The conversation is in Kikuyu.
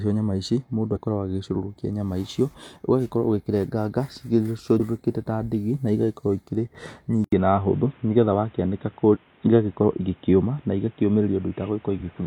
nyama ici, mũndũ agĩkoragwo agĩcurũrũkia nyama icio ũgagĩkorwo ũgĩkĩrenganga cigĩcunjũrũrũkĩte ta ndigi na igagĩkorwo ikĩrĩ nyingĩ na hũthũ nĩgetha wakĩanĩka kũrĩa igagĩkorwo igĩkĩũma na igakĩũmĩrĩria ũndũ itagũgĩkorwo igĩgĩthũka